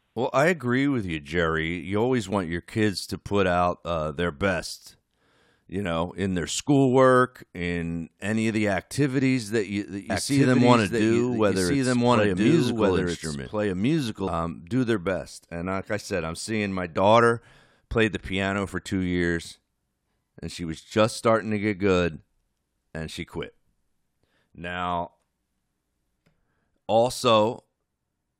Well, I agree with you, Jerry. You always want your kids to put out uh, their best, you know, in their schoolwork, in any of the activities that you that you see them want to do, whether it's play a musical instrument, um, do their best. And like I said, I'm seeing my daughter played the piano for two years and she was just starting to get good and she quit. Now, also,